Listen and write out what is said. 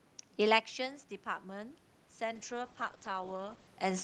Elections Department Central Park Tower and